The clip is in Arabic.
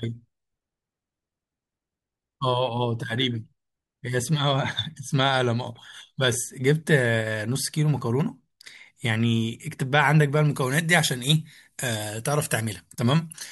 شويه اه اه تقريبا هي اسمها اسمها لما بس جبت آه، نص كيلو مكرونه يعني اكتب بقى عندك بقى المكونات دي عشان ايه آه تعرف تعملها تمام